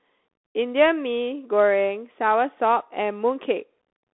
Indian Mee Goreng Soursop and Mooncake